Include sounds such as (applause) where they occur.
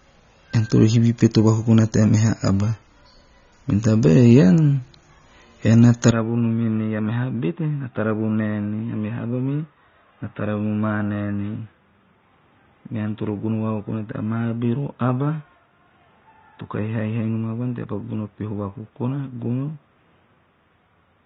(unintelligible) ean toro hivi pete o vakokona tea meha aba pete na tara vonaen ei, meha aba me na tara vomaa naenei. Mean toro gono vakokona tea maa bero aba to kahi haihai nom avuan tea paku bono peho vakokona